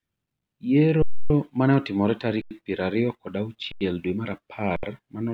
yiero mane otimore tariok piero ariyo kod auchiel dwe mar apar